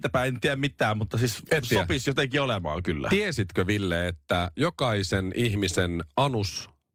Siitäpä en tiedä mitään, mutta siis Et tiedä. sopisi jotenkin olemaan kyllä. Tiesitkö Ville, että jokaisen ihmisen anusreikä,